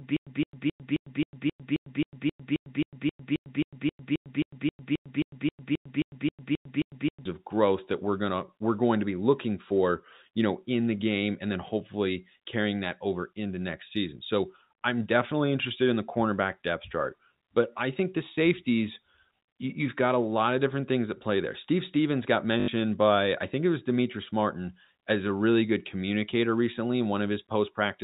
of growth that we're gonna we're going to be looking for you know in the game and then hopefully carrying that over into next season so i'm definitely interested in the cornerback depth chart but i think the safeties you, have got a lot of different things that play there steve stephens got mentioned by i think it was demetrice martin as a really good communicator recently one of his post practice